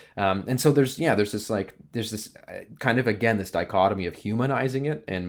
um, and so there's yeah there's this like there's this uh, kind of again this dichotomy of humanizing it and